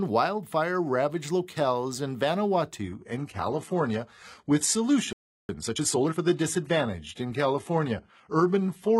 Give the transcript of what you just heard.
and wildfire ravaged locales in Vanuatu and California with solutions such as solar for the disadvantaged in California, urban forest